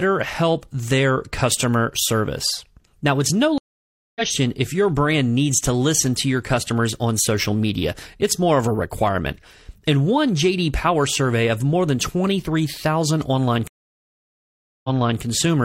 help their customer service. Now, it's no question if your brand needs to listen to your customers on social media. It's more of a requirement. In one JD Power survey of more than 23,000 online consumers,